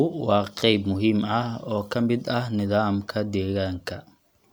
waa qayb muhiim ah oo ka mid ah nidaamka deegaanka.